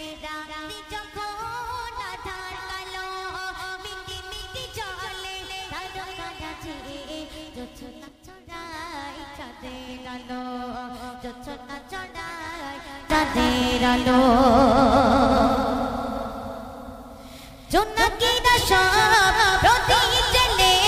চাঁদের আলো যোচ্ছনা চড়ায় চাঁদের আলো জোনাকিরা সব